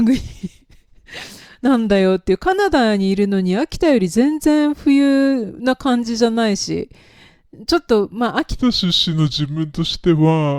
国なんだよっていうカナダにいるのに秋田より全然冬な感じじゃないしちょっとまあ秋田出身の自分としては